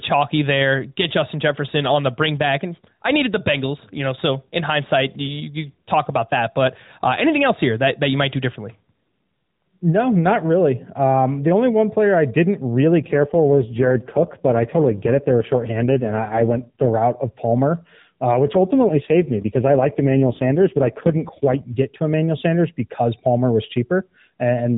chalky there. Get Justin Jefferson on the bring back. And I needed the Bengals, you know, so in hindsight, you, you talk about that. But uh, anything else here that, that you might do differently? No, not really. Um, the only one player I didn't really care for was Jared Cook, but I totally get it. They were shorthanded, and I, I went the route of Palmer, uh, which ultimately saved me because I liked Emmanuel Sanders, but I couldn't quite get to Emmanuel Sanders because Palmer was cheaper. And